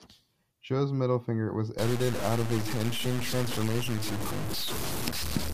Joe's middle finger was edited out in his henshin transformation sequence.